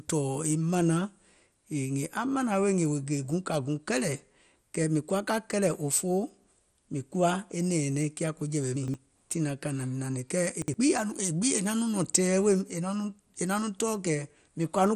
tɔ̀ɔ̀ e mànaŋ, yèè aŋ manȧŋ wèè ngèè guùŋ ka kɛlɛ̀, kɛɛ mìŋ kuwa ka kɛlɛ̀ òfoo mìŋ kuwa e nɛ̀ŋ nyɛ̀nɛŋ kiȧ ko jɛ̀wɛ̀ miìŋ, tiŋ naŋ kanaŋ mìŋ naŋ hnè, kɛɛ e gbiŋ naŋ nɔŋ, e gbiŋ yaȧ tɛ̀ɛ̀ weèim, è naŋ nɔŋ kɛ̀ mìŋ kɔ̀ȧ nɔŋ